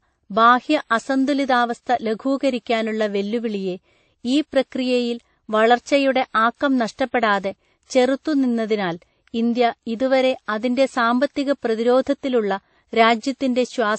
ബാഹ്യ അസന്തുലിതാവസ്ഥ ലഘൂകരിക്കാനുള്ള വെല്ലുവിളിയെ ഈ പ്രക്രിയയിൽ വളർച്ചയുടെ ആക്കം നഷ്ടപ്പെടാതെ ചെറുത്തുനിന്നതിനാൽ ഇന്ത്യ ഇതുവരെ അതിൻ്റെ സാമ്പത്തിക പ്രതിരോധത്തിലുള്ള രാജ്യത്തിൻ്റെ